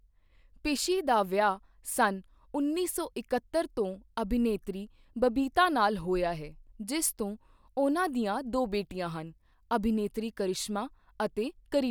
ਪਿਸ਼ੀ ਦਾ ਵਿਆਹ ਸੰਨ ਉੱਨੀ ਸੌ ਇੱਕਹੱਤਰ ਤੋਂ ਅਭਿਨੇਤਰੀ ਬਬੀਤਾ ਨਾਲ ਹੋਇਆ ਹੈ, ਜਿਸ ਤੋਂ ਉਹਨਾਂ ਦੀਆਂ ਦੋ ਬੇਟੀਆਂ ਹਨ, ਅਭਿਨੇਤਰੀ ਕਰਿਸ਼ਮਾ ਅਤੇ ਕਰੀਨਾ